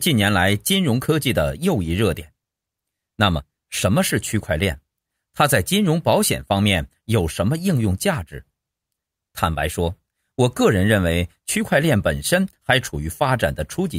近年来金融科技的又一热点。那么，什么是区块链？它在金融保险方面有什么应用价值？坦白说，我个人认为区块链本身还处于发展的初级